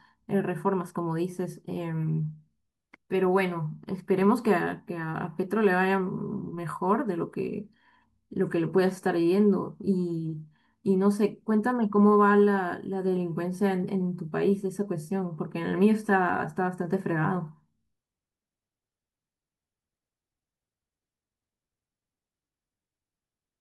eh, reformas, como dices. Em, pero bueno, esperemos que a, que a Petro le vaya mejor de lo que lo que le puedas estar yendo. Y, y no sé, cuéntame cómo va la, la delincuencia en, en tu país, esa cuestión, porque en el mío está, está bastante fregado.